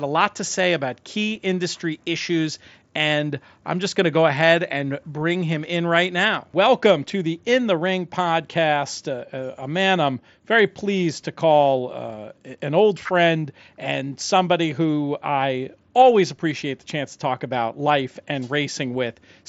a lot to say about key industry issues and I'm just going to go ahead and bring him in right now. Welcome to the In the Ring podcast, uh, uh, a, man I'm very pleased to call uh, an old friend and somebody who I always appreciate the chance to talk about life and racing with.